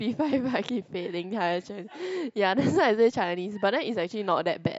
P five I keep failing higher Chinese ya that's why i say Chinese but then is actually not that bad